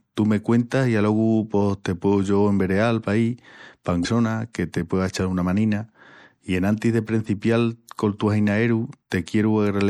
tu me cuentas i alogu pos te pueu yo envereal paí pa anguna pressona que te puea echal una manina. I enantís de prencipial col tu aginaeru, te quieru